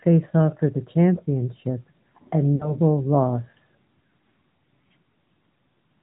face off for the Championship and Noble lost.